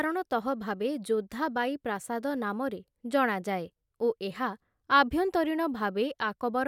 ସାଧାରଣତଃ ଭାବେ ଜୋଧା ବାଈ ପ୍ରାସାଦ ନାମରେ ଜଣାଯାଏ, ଓ ଏହା ଆଭ୍ୟନ୍ତରୀଣ ଭାବେ ଆକବରଙ୍କ